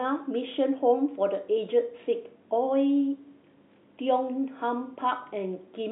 Mission Home for The Aged Sick Oei Tiong Ham Park and